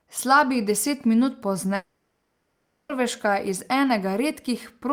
Slabih deset minut pozneje Norveška iz enega redkih